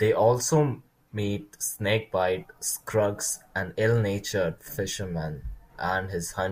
also meet Snakebite Scruggs, an ill-natured fisherman, and his